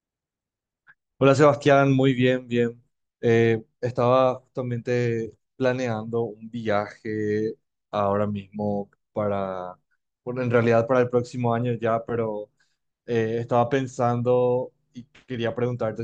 Hola Sebastián, muy bien, bien. Eh, estaba justamente planeando un viaje ahora mismo para, bueno, en realidad para el próximo año ya, pero eh, estaba pensando y quería preguntarte